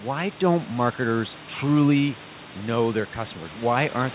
why don't marketers truly know their customers? Why aren't